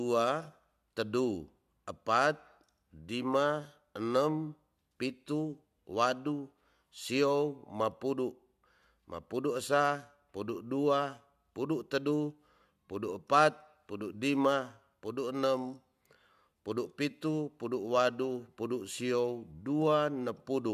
dua, tedu, epat, dima, enem, pitu, wadu, sio, mapudu. mapudu esa, pudu dua, pudu tedu, pudu epat, pudu dima, pudu enem, pudu pitu. pudu wasu, pudu siouy, dua nepudu.